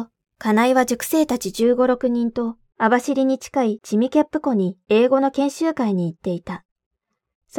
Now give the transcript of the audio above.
金井は塾生たち15、6人と、網走に近いチミケップ湖に英語の研修会に行っていた。そ